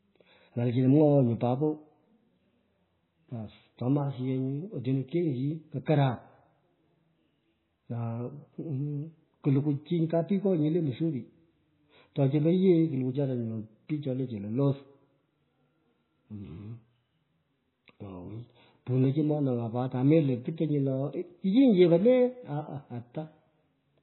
ng’alechino mwoghei nyu papo. Bass, tomi asiyech nyo otino kengshiyi, kukaram, aa kulukwu chi kapikoy nyini le msuri. To chupo yee kilukwu chara nyu pich chole chelolos, mmh owoi. Puno chi mondanywa pat amelo kutoy chi lo iichinyi chepo nee. “ataha ata;